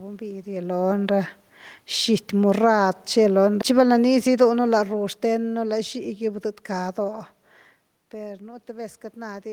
bombill rieeloni ra zhiti morad che loni chi val na nizi gydunu la ruu zhtenu la zhi’i gy bdidka doo, per nu th vez cat nadi